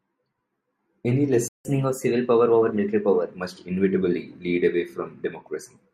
Any lessening of civil power over military power must inevitably lead away from democracy.